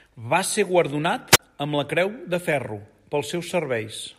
Va ser guardonat amb la Creu de Ferro pels seus serveis.